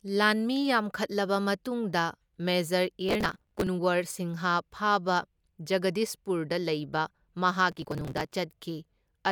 ꯂꯥꯟꯃꯤ ꯌꯥꯝꯈꯠꯂꯕ ꯃꯇꯨꯡꯗ ꯃꯦꯖꯔ ꯑꯦꯔꯅ ꯀꯨꯟꯋꯔ ꯁꯤꯡꯍ ꯐꯥꯕ ꯖꯒꯗꯤꯁꯄꯨꯔꯗ ꯂꯩꯕ ꯃꯍꯥꯛꯀꯤ ꯀꯣꯅꯨꯡꯗ ꯆꯠꯈꯤ,